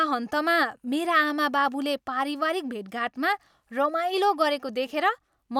हप्ताहन्तमा मेरा आमाबाबुले पारिवारिक भेटघाटमा रमाइलो गरेको देखेर म